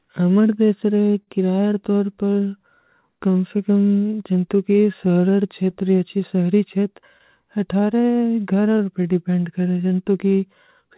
ଅମର ଦେଶରେ କିରାଯା ତୋର ପର କମ ସକମ ଜିନ୍ତୁ କୀ ସହରାର ଛେତରୀ ଅଚ୍ଛୀ ସହରୀ ଛେତ ଅଠାରେ ଘର ଔର ଭୀ ଡିବେଂଟ କରେଂ ଜିନ୍ତୁ କୀ